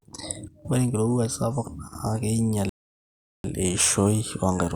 ore enkirowuaj sapuk naa keinyial eishoi oonkaitubulu